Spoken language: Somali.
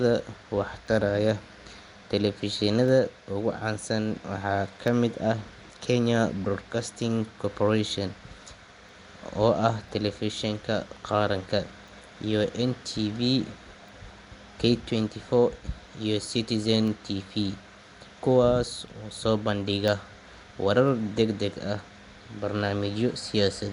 wax taraya. Telefishinada ugu caansan waxaa ka mid ah Kenya Broadcasting Corporation (KBC), oo ah telefishinka qaranka, iyo NTV Kenya, K24 iyo Citizen TV kuwaas oo soo bandhiga warar degdeg ah, barnaamijyo siyaasadeed,